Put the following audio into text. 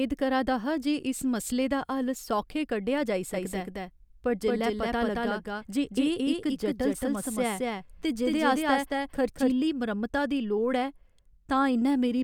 करा दा हा जे इस मसले दा हल्ल सौखे कड्ढेआ जाई सकदा ऐ पर जेल्लै पता लग्गा जे एह् इक जटल समस्या ऐ ते जेह्दे आस्तै खर्चीली मरम्मता दी लोड़ ऐ तां इ'न्नै मेरी